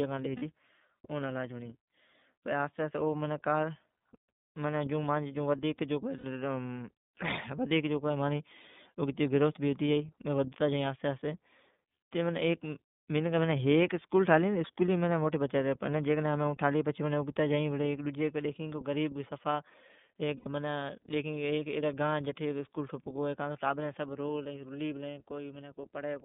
کا ن ڈیتی چھوڑیں۔ پچھی آھستی کا ھی تو مانڑی ودھتی جائی آھستی آھستی۔ تہ منکھ ھیک اسکول ٹھالی تو اسکولیم موٹی بچت ھی۔ ھا ٹالی تو اگتا نکرتا جائیں۔ ایڑی گاں ھی جٹھی اسکول ٹھپ کو ھی۔ ٹابریں رلی پلیں۔ کو پڑی کولی۔ مائتریں پڑھنڑی